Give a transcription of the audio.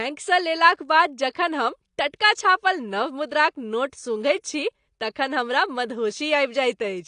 बैंकसँ लेलाक बाद जखन हम टटका छापल नव मुद्राक नोट सुँघैत छी तखन हमरा मदहोशी आबि जाएत अछि।